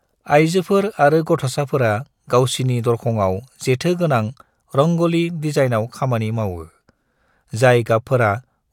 आइजोफोर आरो गथ'साफोरा गावसिनि दरखंआव जेथो गोनां रंग'लि दिजाइनयाव खामानि मावो, जाय गाबफोरा